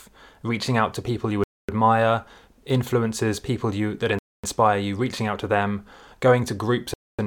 reaching out to people you admire, influences, people you that inspire you, reaching out to them, going to groups and